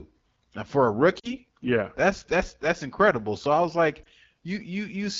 Now for a rookie, yeah, that's that's that's incredible. So I was like, you you you